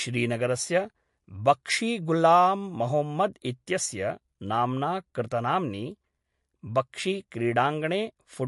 श्रीनगरस्य बक्षीग़ुलाम्मोहम्मद् इत्यस्य नाम्ना कृतनाम्नि बक्षीक्रीडाङ्गणे